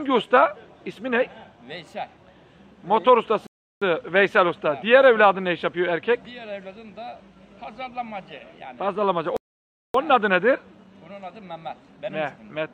usta? İsmi ne? Veysel. Motor ustası Veysel Usta. Evet. Diğer evladın ne iş yapıyor erkek? Diğer evladın da pazarlamacı yani. Pazarlamacı. Onun adı nedir? Bunun adı Mehmet. Benim ismim. Mehmet